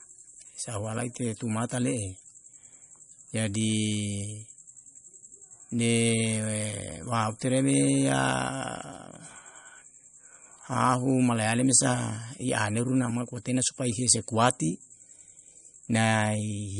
sa'awalai te tumata le'e. jadi ne waup tere nia hahu malayane me sa i aneru na ma kotena supaiha sae kuati nai